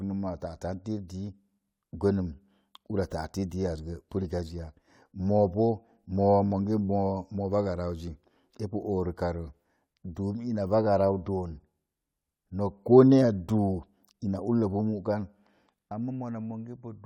dək mona ta'tan tiir dii, gwenəm ura ta’ tiir dii az gə pu rigazəya. Moo bo, moo monge moo, moo rega ran zi, epu oorəka rə, duum ina vega rau doon. Nok koo neeya duu ina ullə pu mu'kan. Amaa mona monge ɓo